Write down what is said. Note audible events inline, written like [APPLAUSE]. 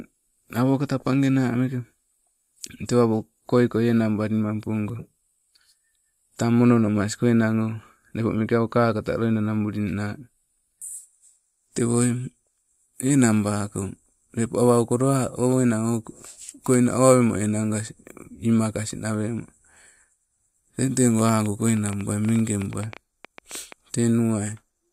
awokata page naa meeke tewoo koi koi enang balimampogoo tan mono namas enang o te kakata loida nabulinaa tewoi enang bakoo [UNINTELLIGIBLE] o enang oh koina awe wemo enang gasi imakasi naweng eng teggoo aagu koo enang bubai megebuai tei nuwai